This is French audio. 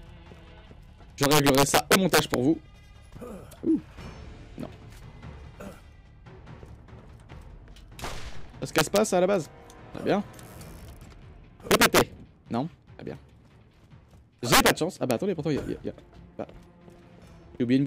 Je réglerai ça au montage pour vous. Non. Ça se casse pas ça à la base Très bien. Répétez. Non Très bien. J'ai pas de chance. Ah bah attendez, pourtant il y a... Bah. J'ai oublié une